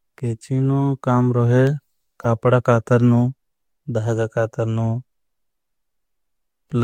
केची नो काम रहे कापड़ा कातर नौ धागा। कातर नौ